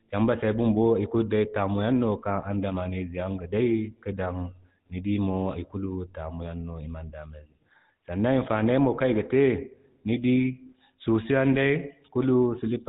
cambase bumbo ikulu day tamiyan dayno kan andamize ga day ka dan. Ni dii mo ikulu taamuyan no i manda me. Sannan i imfano kan iga te ni dii soso yanday kulu da sipas